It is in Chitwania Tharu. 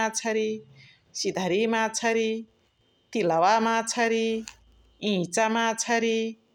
माछरि, सिधरी माछरि, तिलवा माछरि, इचा माछरि,